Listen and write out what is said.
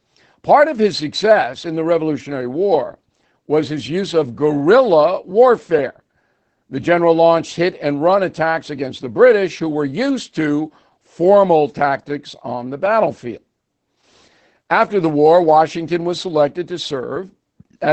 Part of his success in the Revolutionary War was his use of guerrilla warfare. The general launched hit and run attacks against the British, who were used to formal tactics on the battlefield. After the war, Washington was selected to serve as